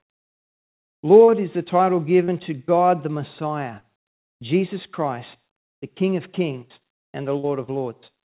Lord is the title given to God the Messiah, Jesus Christ, the King of kings and the Lord of lords.